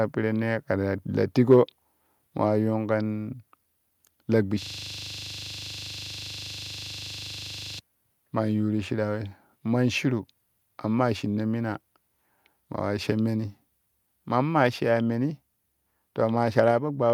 pirennee kɛ la tigo mo wa yuunƙen la gbissho man yuuru shirawi man shiru mammaa shinno mina ma wa she meni mamma shiya meni to ma shara po